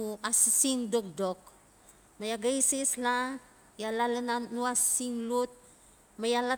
no asising dokdok. Ma ya ga eses la ya la lan no asising lo ma ya